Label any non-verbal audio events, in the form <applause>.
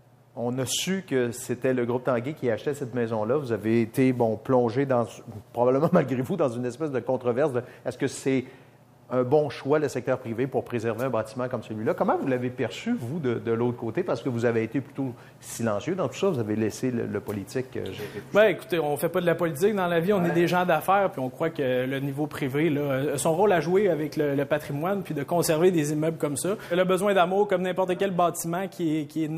on a su que c'était le groupe Tanguay qui achetait cette maison-là, vous avez été plongé dans, probablement <laughs> malgré vous, dans une espèce de controverse est-ce que c'est un bon choix, le secteur privé, pour préserver un bâtiment comme celui-là. Comment vous l'avez perçu, vous, de, l'autre côté? Parce que vous avez été plutôt silencieux dans tout ça. Vous avez laissé le, politique euh, gérer. Bien, écoutez, on ne fait pas de la politique dans la vie. On est des gens d'affaires, puis on croit que le niveau privé là, a son rôle à jouer avec le, patrimoine, puis de conserver des immeubles comme ça. Le besoin d'amour, comme n'importe quel bâtiment qui est, qui est